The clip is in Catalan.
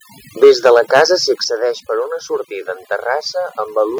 Des de la casa s'hi accedeix per una sortida en terrassa, amb